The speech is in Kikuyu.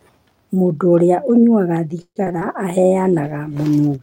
Mũndũ ũrĩa ũnyuaga thigara aheanaga mũnungo